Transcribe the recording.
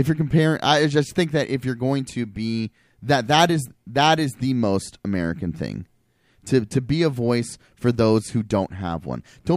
if you're comparing, I just think that if you're going to be that that is that is the most American thing. To, to be a voice for those who don't have one. Don't